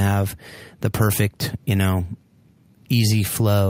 have the perfect, you know, easy flow.